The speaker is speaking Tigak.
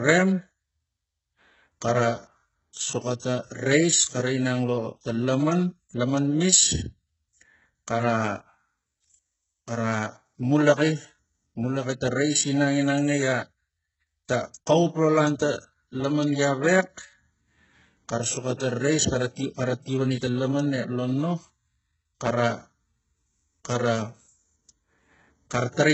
rem xara soxo ta rais xara inang lo ta laman laman mix xara xara mulaxi mulaxi ta rais ginang ginang ginangna ta xaup lo lanta laman gia vex xara xara xara tarai